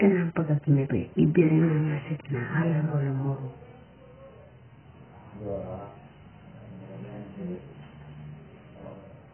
ganam pageap leba ibirmeng imaset na alang ula muru.